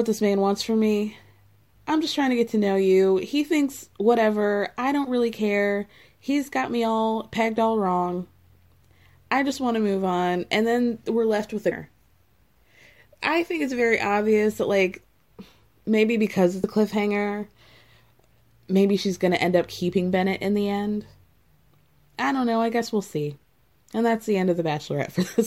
this man wants from me. I'm just trying to get to know you. He thinks whatever. I don't really care. He's got me all pegged all wrong. I just want to move on. And then we're left with a I think it's very obvious that, like, maybe because it's a cliffhanger, maybe she's going to end up keeping Bennett in the end. I don't know. I guess we'll see. And that's the end of The Bachelorette for this